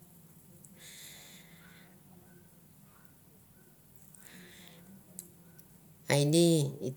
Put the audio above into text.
a di di